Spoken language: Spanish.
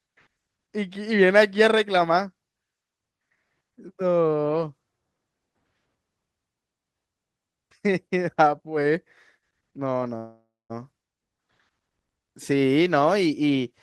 y, qui- y viene aquí a reclamar. No. Ah, pues, no, no. Sí, no, y, y,